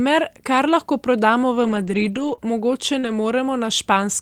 primer, kar lahko prodamo v Madridu, mogoče ne moremo na španskem